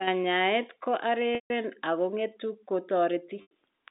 Kanyaayet ko areeren ak ngetu ko toreti.